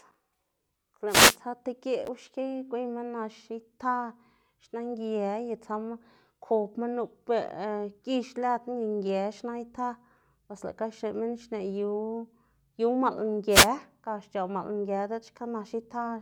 lëꞌma tsa ti geꞌw xki gwiyma nax ita xna nge y tsama kobma nup gix lëd knu y nge xna ita, bos lëꞌ ga xneꞌ minn xneꞌ yu yu maꞌl nge, ga xc̲h̲aꞌ maꞌl nge diꞌt xka nax ita